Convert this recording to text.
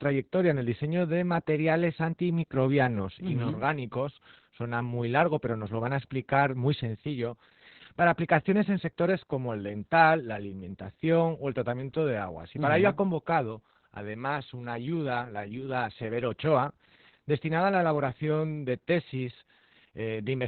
trayectoria en el diseño de materiales antimicrobianos inorgánicos. Suena muy largo, pero nos lo van a explicar muy sencillo. Para aplicaciones en sectores como el dental, la alimentación o el tratamiento de aguas. Y para ello ha convocado, además, una ayuda, la ayuda Severo Ochoa, destinada a la elaboración de tesis eh, de